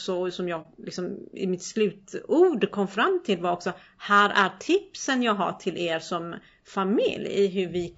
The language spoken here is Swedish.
och som jag liksom i mitt slutord kom fram till var också, här är tipsen jag har till er som familj i hur vi